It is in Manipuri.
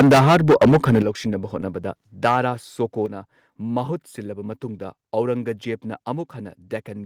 ꯀꯥꯟꯗꯥꯍꯔꯕꯨ ꯑꯃꯨꯛ ꯍꯟꯅ ꯂꯧꯁꯤꯟꯅꯕ ꯍꯣꯠꯅꯕꯗ ꯗꯥꯔꯥ ꯁꯨꯀꯣꯅ ꯃꯍꯨꯠ ꯁꯤꯜꯂꯕ ꯃꯇꯨꯡꯗ ꯑꯧꯔꯪꯒꯖꯦꯕꯅ ꯑꯃꯨꯛ ꯍꯟꯅ ꯗꯦꯛꯀꯥꯟꯒꯤ